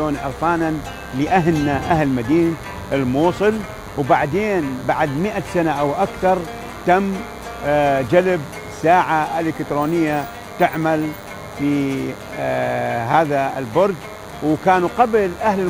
عرفانا لأهلنا أهل مدينة الموصل وبعدين بعد مئة سنة أو أكثر تم آه، جلب ساعة إلكترونية تعمل في آه، هذا البرج وكانوا قبل أهل